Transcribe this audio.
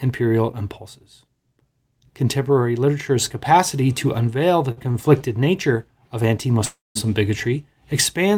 imperial impulses. Contemporary literature's capacity to unveil the conflicted nature of anti Muslim bigotry expands